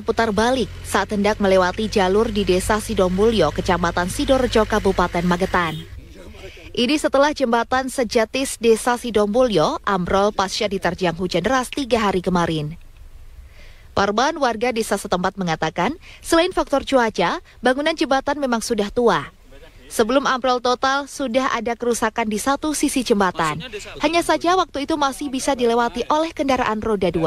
putar balik saat hendak melewati jalur di Desa Sidomulyo, Kecamatan Sidorejo, Kabupaten Magetan. Ini setelah jembatan sejatis Desa Sidomulyo ambrol pasca diterjang hujan deras tiga hari kemarin. Parban warga desa setempat mengatakan, selain faktor cuaca, bangunan jembatan memang sudah tua. Sebelum ambrol total, sudah ada kerusakan di satu sisi jembatan. Hanya saja waktu itu masih bisa dilewati oleh kendaraan roda dua.